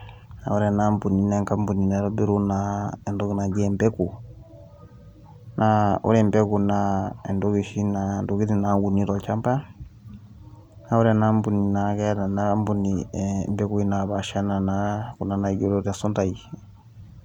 naa ore ena aampuni, naa enkampuni naitodolu naa entoki naji, empeku, naa ore empeku naa entoki oshi na intokitin nauni tolchampa, naa ore ena ampuni naa keeta ena ampuni, impekui napaasha anaa ena naigero te suntai,